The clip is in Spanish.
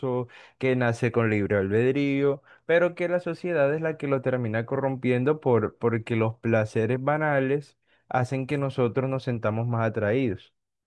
que nace con libre albedrío, pero que la sociedad es la que lo termina corrompiendo por, porque los placeres banales hacen que nosotros nos sentamos más atraídos.